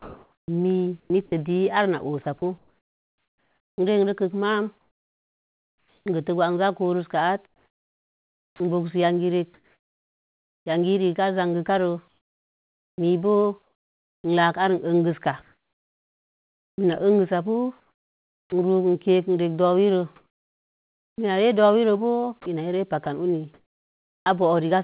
mii nii tə dii are noseke t re in kwing ma'am sii ni gata gwa'a. i zai koreria ka a'te l bosun ya kə rekə-yangi hi regə a'ar zankikaro mii bo̱o̱ i lake are in yenki kae mii na yenkik pu in kek dowiiro. mi na re dowiiro l na âre a pakan hulil. A bo̱kə rəya